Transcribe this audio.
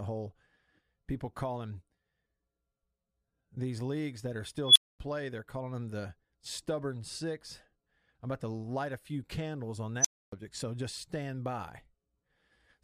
whole people calling these leagues that are still play, they're calling them the stubborn six. I'm about to light a few candles on that subject, so just stand by.